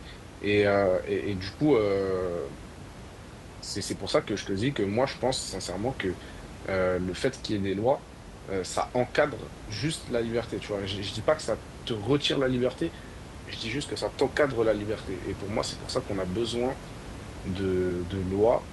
et, et, euh, et- et du coup, euh, C'est c'est pour ça que je te dis que moi, je pense sincèrement que euh, le fait qu'il y ait des lois, euh, ça encadre juste la liberté, tu vois. Je, je dis pas que ça te retire la liberté, je dis juste que ça t'encadre la liberté. Et pour moi, c'est pour ça qu'on a besoin de, de lois